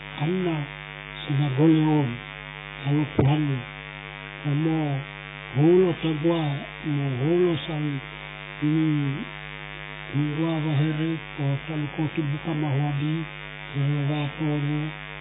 ana sana gole on alo puhana na mo holo tagua mo holo son ni gua va herek oh tin lukautim buka mau va ni